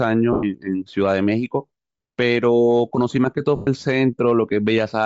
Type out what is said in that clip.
años en, en Ciudad de México, pero conocí más que todo el centro, lo que es Bellas